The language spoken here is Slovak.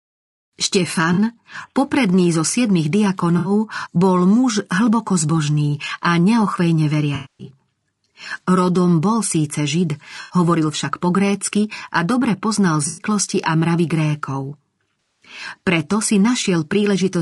Štefan, popredný zo siedmých diakonov, bol muž hlboko zbožný a neochvejne veriaci. Rodom bol síce žid, hovoril však po grécky a dobre poznal zvyklosti a mravy grékov – preto si našiel príležitosť